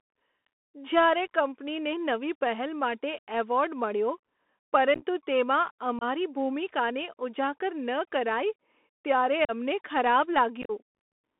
જ્યારે કંપનીને નવી પહેલ માટે એવોર્ડ મળ્યો, પરંતુ તેમાં અમારી ભૂમિકાને ઉજાગર ન કરાઈ, ત્યારે અમને ખરાબ લાગ્યું.